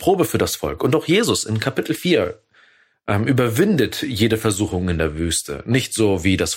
Probe für das Volk. Und auch Jesus in Kapitel 4 ähm, überwindet jede Versuchung in der Wüste. Nicht so wie das